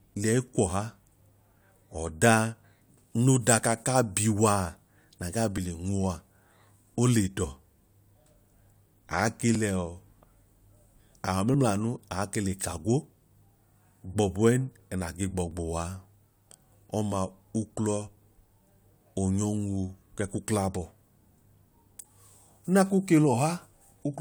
lẹyi kwọha ọda no daka ka biwaa na gaa le nwu a ole dọ, aa ke lẹ awọ mẹmla nu aa ke le kagwo gbọbuẹ ẹẹna gbọọ gboo waa ọma uklọ o nyọ nwu kẹẹ k'uklabo. nna ko ke l'ọha uklọ